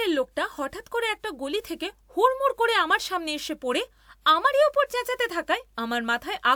লোকটা হঠাৎ করে একটা গলি থেকে হুড়মুড় করে আমার সামনে এসে পড়ে আমারই ওপর চেঁচাতে থাকায় আমার মাথায়